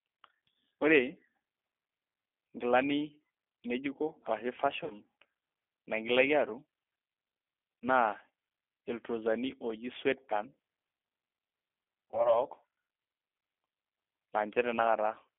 Ore nkilani ng'ejuko ashu fashion naigilaki aatum naa iltrousani ooji sweatpants orook laa inche tanakata